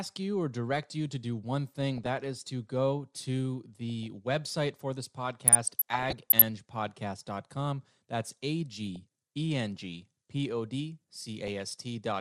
you or direct you to do one thing, that is to go to the website for this podcast, agengpodcast.com. That's A G E N G P O D C A S T.com.